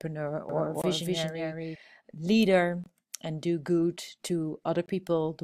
entrepreneur or visionary leader and do good to other people, the